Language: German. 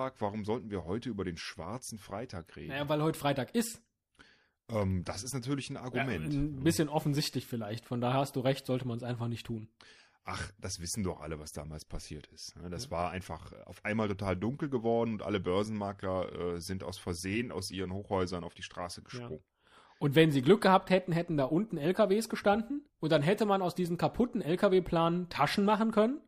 Warum sollten wir heute über den schwarzen Freitag reden? Naja, weil heute Freitag ist. Ähm, das ist natürlich ein Argument. Ja, ein bisschen offensichtlich vielleicht. Von daher hast du recht, sollte man es einfach nicht tun. Ach, das wissen doch alle, was damals passiert ist. Ne? Das war einfach äh, auf einmal total dunkel geworden und alle Börsenmakler äh, sind aus Versehen aus ihren Hochhäusern auf die Straße gesprungen. Ja. Und wenn sie Glück gehabt hätten, hätten da unten LKWs gestanden und dann hätte man aus diesen kaputten LKW-Planen Taschen machen können.